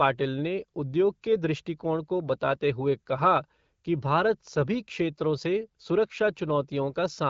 पाटिल ने उद्योग के दृष्टिकोण को बताते हुए कहा कि भारत सभी क्षेत्र से सुरक्षा चुनौतियों का